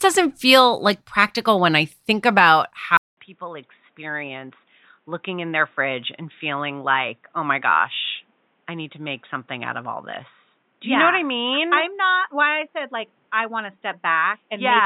doesn't feel like practical when I think about how people experience looking in their fridge and feeling like, oh my gosh, I need to make something out of all this. Do you yeah. know what I mean? I'm not why I said like I want to step back and yeah.